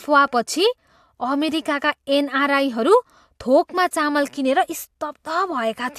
अफवाहपछि अमेरिकाका एनआरआईहरू थोकमा चामल किनेर स्तब्ध भएका